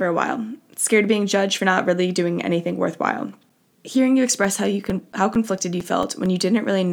a while. Scared of being judged for not really doing anything worthwhile. Hearing you express how you can how conflicted you felt when you didn't really